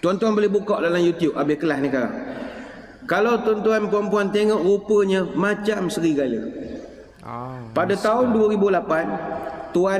Tuan-tuan boleh buka dalam YouTube Habis kelas ni sekarang Kalau tuan-tuan perempuan tengok Rupanya macam serigala ah, Pada tahun 2008 Tuan